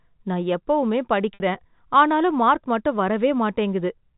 நான் எப்பவுமே படிக்கிறேன், ஆனாலும் மார்க் மட்டும் வரவே மாட்டேங்குது.